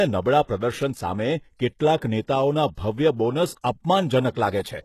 નબળા પ્રદર્શન સામે કેટલાક નેતાઓના ભવ્ય બોનસ અપમાનજનક લાગે છે.